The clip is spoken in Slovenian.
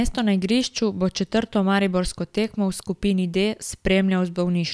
Namesto na igrišču bo četrto mariborsko tekmo v skupini D spremljal iz